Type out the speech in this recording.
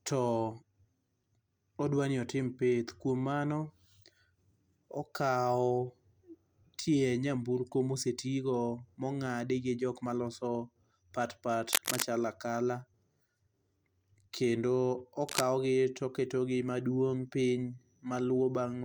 to odwa ni otim pith kuom mano okao tie nyamburko mose tii go mongadi gi jokma loso pat pat machalo akala kendo okawgi to oketogi maduong piny, maluo bang